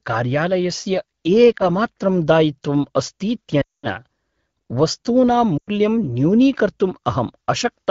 मुख्यकार्यालयस्य एकमात्रं दायित्वम् अस्तीत्यनेन, वस्तूनां मूल्यं न्यूनीकर्तुम् अहम् अशक्तः